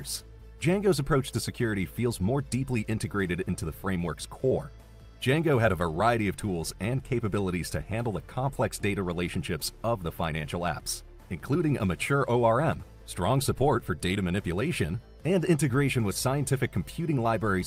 Django's approach to security feels more deeply integrated into the framework's core. Django had a variety of tools and capabilities to handle the complex data relationships of the financial apps, including a mature ORM, strong support for data manipulation, and integration with scientific computing libraries